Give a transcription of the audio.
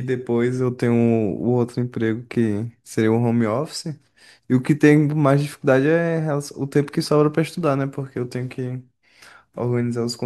depois eu tenho o outro emprego que seria o home office. E o que tem mais dificuldade é rela- o tempo que sobra para estudar, né? Porque eu tenho que organizar os